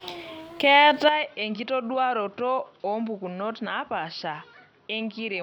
Keetai enkitoduaroto oompukunot naapaasha enkiremore.